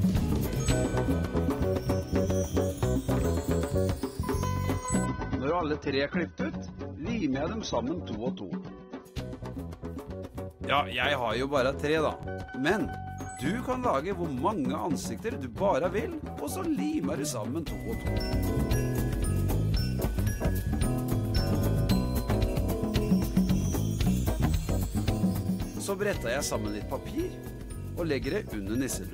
Når alle tre er klippet ut, limer jeg dem sammen to og to. Ja, jeg har jo bare tre, da. Men du kan lage hvor mange ansikter du bare vil, og så limer du sammen to og to. Så bretter jeg sammen litt papir og legger det under nisselua.